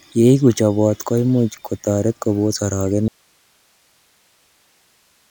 yeigu chobot koimuch kotoret kobos orogenet,